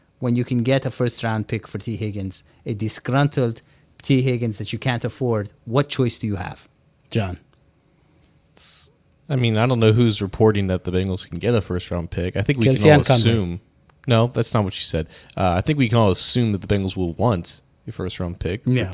when you can get a first round pick for Tee Higgins, a disgruntled Tee Higgins that you can't afford, what choice do you have? John. It's, I mean, I don't know who's reporting that the Bengals can get a first round pick. I think we Kelsey can all assume. No, that's not what she said. Uh, I think we can all assume that the Bengals will want your first round pick yeah. for